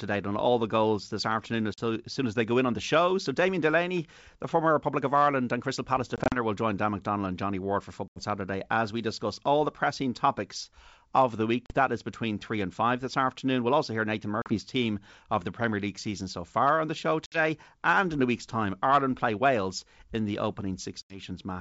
to date on all the goals this afternoon as, as soon as they go in on the show. So Damien Delaney, the former Republic of Ireland and Crystal Palace defender, will join Dan McDonald and Johnny Ward for Football Saturday as we discuss all the pressing topics of the week. That is between 3 and 5 this afternoon. We'll also hear Nathan Murphy's team of the Premier League season so far on the show today. And in a week's time, Ireland play Wales in the opening Six Nations